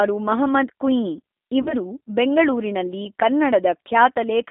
ಮಹಮದ್ ಕುಂಯ್ಯಿ ಇವರು ಬೆಂಗಳೂರಿನಲ್ಲಿ ಕನ್ನಡದ ಖ್ಯಾತ